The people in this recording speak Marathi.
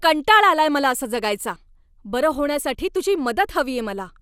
कंटाळा आलाय मला असं जगायचा! बरं होण्यासाठी तुझी मदत हवीये मला!